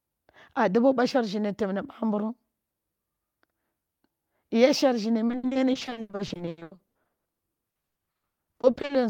A dob oba shḛr zhine təb ni ɓamburum, ya shḛr zhune mini ni yen ni shaghli ba zhine yo? Bo pelle